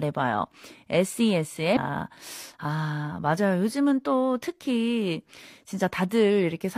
바래봐요. SES의 신청합니다. 아, 맞아요. 요즘은 또 특히 진짜 다들 이렇게